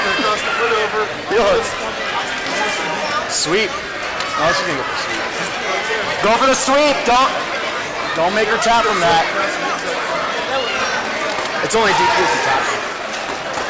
going to cross the foot over. Heel hook. Sweep. Oh, she's going to go for sweep. Go for the sweep. Don't, don't make her tap from that. It's only DQ if you tap.